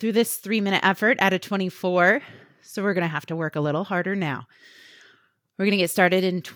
through this three minute effort at a 24. So we're going to have to work a little harder now. We're going to get started in